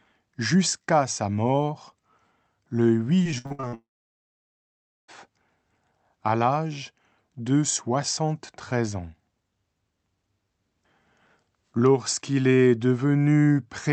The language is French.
jusqu'à sa mort le 8 juin à l'âge de 73 ans. Lorsqu'il est devenu